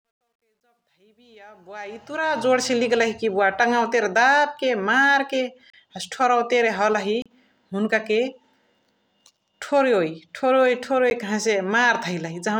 बछौ के जब धैबिय बुवाअ एतुरा जोड से लिग्लही बुवाअ तङवा तेरे दाब के, मार के हसे थोरौवा तेरे हलही हुनुका के थोरोइ । हसे थोरोइ थोरोइ हसे मार धर लही जहाँवा